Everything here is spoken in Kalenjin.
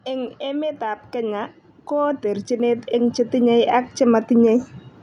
Eng emetab Kenya kooo terjinet eng chetinyei ak chematinyei